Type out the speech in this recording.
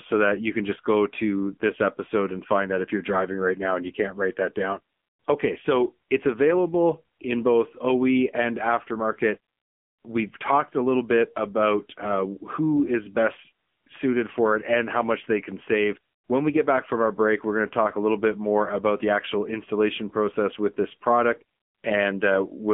so that you can just go to this episode and find that if you're driving right now and you can't write that down. Okay, so it's available in both OE and aftermarket we've talked a little bit about uh, who is best suited for it and how much they can save. When we get back from our break, we're going to talk a little bit more about the actual installation process with this product. And uh, when